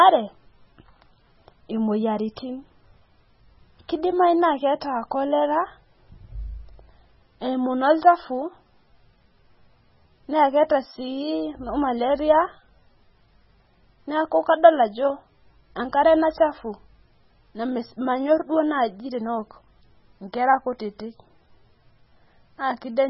enaarebimoyiaritin ,kidimau na keeta kolera eimu nabolchafu na keeta si nomalaria nakadolta ajo enkare ena sapuk namanyor duo najji teneok nkera kutitik na ke